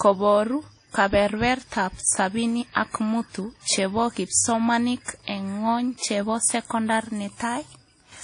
kobaru kebebertaab sabini ak mutu chebo kipsomanink eng ngwony chebo sokondar netai?